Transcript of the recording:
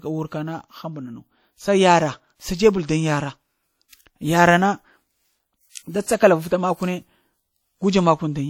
wurka na həmba nanawa se yara sa dzebəl daŋ yara yara na da tsakala vafta makune gu dzeb makun daŋ